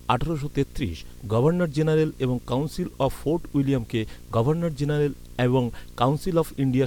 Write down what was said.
আঠারোশো তেত্রিশ, governor general এবং কাউন্সিল অফ ফোর্ট উইলিয়ামকে, গভর্নর জেনারেল এবং কাউন্সিল অফ ইন্ডিয়ার